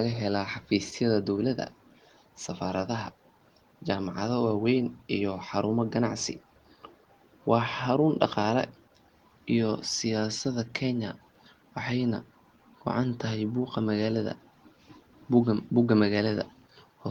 laga helaa xafiisyada dowladda, safaaradaha, jaamacado waaweyn iyo xarumo ganacsi. Waa xarun dhaqaalaha iyo siyaasadda Kenya waxayna caan ku tahay buuqa magaalada,